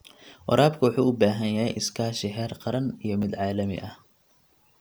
Waraabka wuxuu u baahan yahay iskaashi heer qaran iyo mid caalami ah.